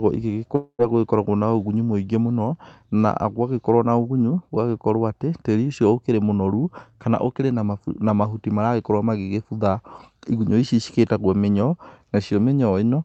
igĩkũra gũkoragwo na ũgũnyu mwingĩ mũno ,na gũgakorwo atĩ tĩri ũcio ũkĩrĩ mũnoru na ũkĩrĩ na mahuti maragĩkorwo magĩkĩruta igunyũ ici ciĩtagwo mĩnyoo, nacio mĩnyoo ĩno